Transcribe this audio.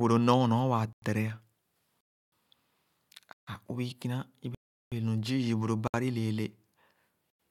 bu lo nɔɔ nor waa tere. Ã uwi ikina yibe nu zi yii bu lo bari, lẽẽleé.